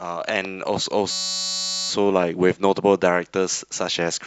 uh and als~ also like with notable directors such as